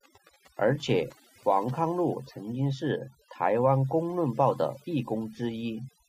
而且王康陆曾经是台湾公论报的义工之一。